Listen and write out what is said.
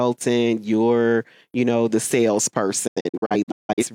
consultant, you're, you know, the salesperson, right? Like it's